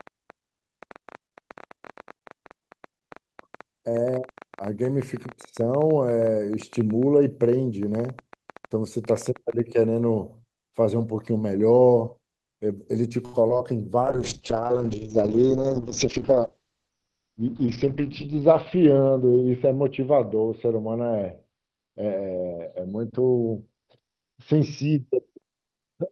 é A gamificação é, estimula e prende, né? Então você está sempre ali querendo fazer um pouquinho melhor. eh, Ele te coloca em vários challenges ali, né? Você fica e, e sempre te desafiando. Isso é motivador. O ser humano é, é muito sensível.